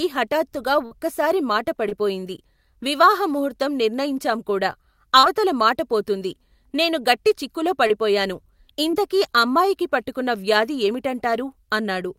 హఠత్తుగా ఒక్కసారి మాట పడిపోయింది, వివాహ ముహూర్తం నిర్ణయించాంకూడా అవతల మాటపోతుంది నేను గట్టి చిక్కులో పడిపోయాను, ఇంతకీ అమ్మాయికి పట్టుకున్న వ్యాధి ఏమిటంటారు, అన్నాడు.